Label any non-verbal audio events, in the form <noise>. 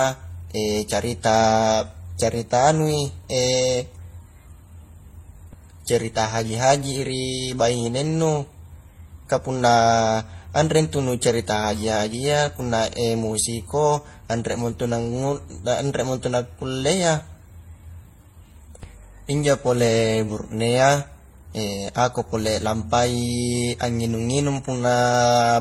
<hesitation> carita-carita anui <hesitation> carita haji-haji i ri bahinengnu, ka punna are itu nucarita haji-haji i iya punna emosiko anremo intu na <unintelligible> anremo intu nakulle iya, injo pole burukne a <hesitation> ako pole lampai nginung-nginung punna